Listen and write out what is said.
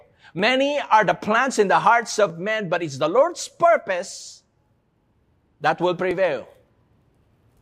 Many are the plans in the hearts of men, but it's the Lord's purpose that will prevail.